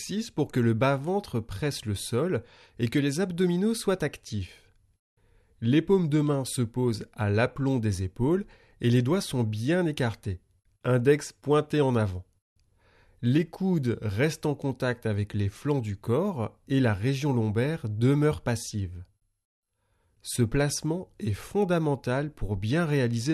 coccyx pour que le bas-ventre presse le sol et que les abdominaux soient actifs. Les paumes de main se posent à l'aplomb des épaules et les doigts sont bien écartés, index pointé en avant. Les coudes restent en contact avec les flancs du corps et la région lombaire demeure passive. Ce placement est fondamental pour bien réaliser